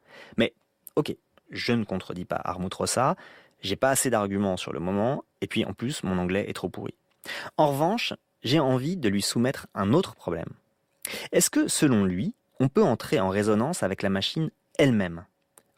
Mais, ok, je ne contredis pas Armut Rossa, j'ai pas assez d'arguments sur le moment, et puis en plus, mon anglais est trop pourri. En revanche, j'ai envie de lui soumettre un autre problème. Est-ce que, selon lui, on peut entrer en résonance avec la machine elle-même